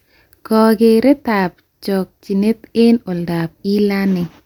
Kakeretab chochinet eng oldoab E-learning